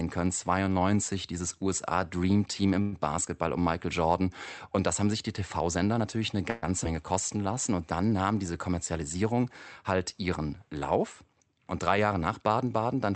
können, 92 dieses USA Dream Team im Basketball um Michael Jordan. Und das haben sich die TV-Sender natürlich eine ganze Menge kosten lassen. Und dann nahm diese Kommerzialisierung halt ihren Lauf. Und drei Jahre nach Baden-Baden, dann